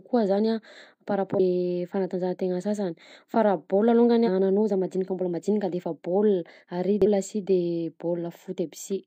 kokoa zany a par raport amle fanatanjahantegna sasany fa raha baolina longany zahananao za mandinika mbola mandinika d'efa baolina ary bôla asy de bola foot aby sy.